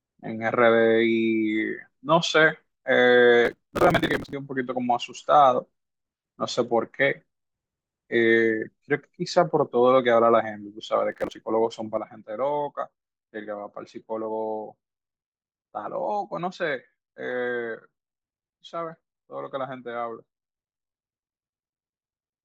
en RD y no sé, eh, no te voy a mentir que yo me sentí un poquito como asustado, no sé por qué. Eh, creo que quizá por todo lo que habla la gente, tú sabes, de que los psicólogos son para la gente loca, el que va para el psicólogo está loco, no sé, eh, tú sabes, todo lo que la gente habla,